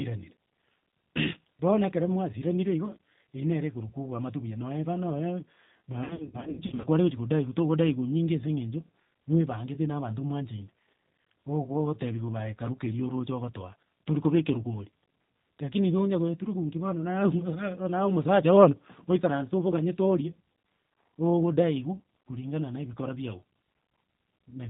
mwasiranire. Bono ekero mwasiranire igo, eyi nere ekorokwa oboamate obuya, no eba na oye nonye nonye na echiombe kware gochi kodaiwu togodaiwu nyinge ase eng'encho, noebangete na abanto mwanchaine, ogo- gotebiwu bae karu keri oroche ogotoa, torikobekerwa gori, rakini nonyagoetururungi bono naye omo gaka naye omosacha bono, oisaransete oboganyete orie, oogodaiwu kuringana na ebikora biago,